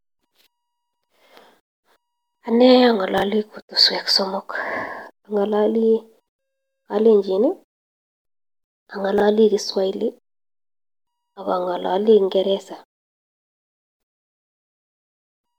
Ane ang'alali kutuswek somok, ang'alali kalenjin , ang'alali kiswahili aka ng'alali ngeresa.